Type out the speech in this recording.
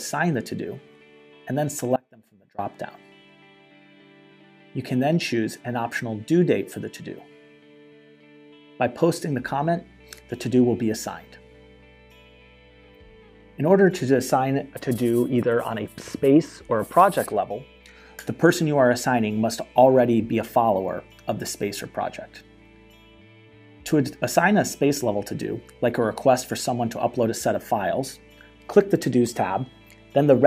assign the to-do and then select dropdown. You can then choose an optional due date for the to-do. By posting the comment, the to-do will be assigned. In order to assign a to-do either on a space or a project level, the person you are assigning must already be a follower of the space or project. To assign a space level to-do, like a request for someone to upload a set of files, click the To-Dos tab then the